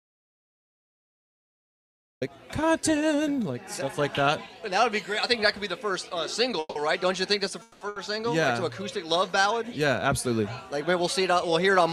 like Cotton, like stuff like that. That would be great. I think that could be the first uh, single, right? Don't you think that's the first single? Yeah. Like to acoustic love ballad? Yeah, absolutely. Like maybe we'll see it. On, we'll hear it on